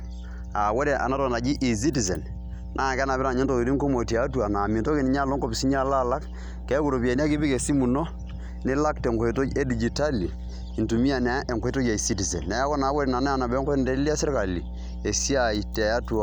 aa ore ena toki naji e-citizen, naa kenapita ninye intokitin kumok tiatua naa mintoki ninye alo inkopisini alo alak, keaku iropiyiani ake ipik esimu ino, nilak tenkoitoi edijitali, intumia naa enkoitoi e e-citizen. Neaku naa ore ina naa nabo enkoitoi naitelelia serkali esiai tiatua